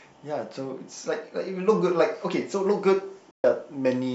ya so it's like like you look good like okay so look good there're many